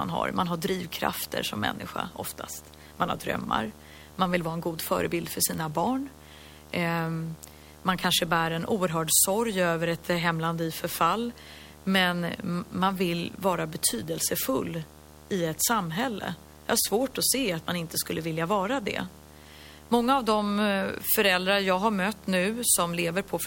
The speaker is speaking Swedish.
man har, man har drivkrafter som människa oftast. Man har drömmar, man vill vara en god förebild för sina barn. Ehm man kanske bär en oerhörd sorg över ett hemland i förfall men man vill vara betydelsefull i ett samhälle. Jag har svårt att se att man inte skulle vilja vara det. Många av de eh, föräldrar jag har mött nu som lever på